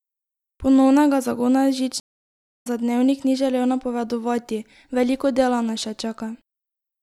Ponovnega zagona žičnice za Dnevnik ni želel napovedovati: 'Veliko dela nas še čaka.